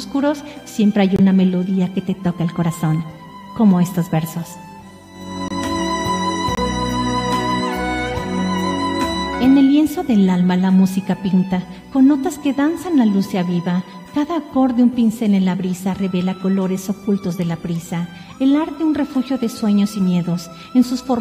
oscuros siempre hay una melodía que te toca el corazón, como estos versos. En el lienzo del alma la música pinta, con notas que danzan la luz se aviva, cada acorde un pincel en la brisa revela colores ocultos de la prisa. El arte un refugio de sueños y miedos. En sus formas